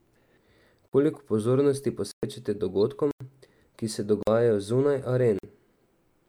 Koliko pozornosti posvečate dogodkom, ki se dogajajo zunaj aren?